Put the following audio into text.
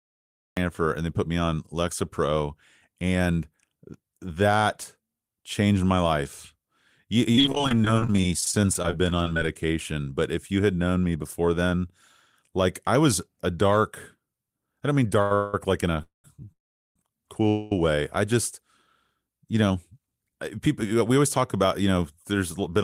Canfer, and they put me on Lexapro. And that changed my life. You, you've only known me since I've been on medication, but if you had known me before then, like I was a dark, I don't mean dark like in a cool way. I just, you know, people we always talk about you know there's been